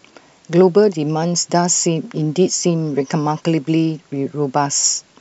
global demands does seem indeed seem ray robust